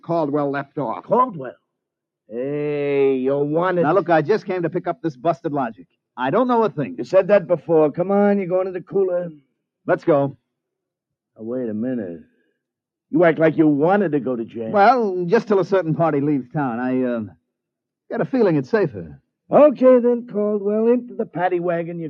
Caldwell left off. Caldwell? Hey, you wanted. Now, look, I just came to pick up this busted logic. I don't know a thing. You said that before. Come on, you're going to the cooler. Let's go. Now, wait a minute. You act like you wanted to go to jail. Well, just till a certain party leaves town. I, uh, got a feeling it's safer. Okay, then, Caldwell. Into the paddy wagon you